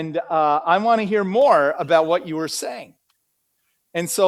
uh, I want to hear more about what you were saying. And so,